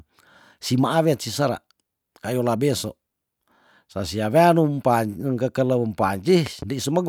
si ma awet si sera kayola beso sa sia wea numpaan ngkekela umpaancis ndei